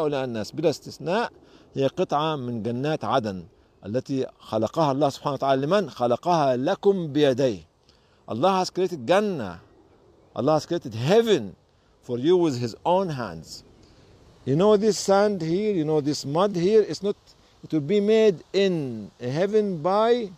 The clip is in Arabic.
هؤلاء الناس بلا استثناء هي قطعة من جنات عدن التي خلقها الله سبحانه وتعالى لمن خلقها لكم بيديه Allah has created جنة Allah has created heaven for you with his own hands you know this sand here you know this mud here it's not to be made in heaven by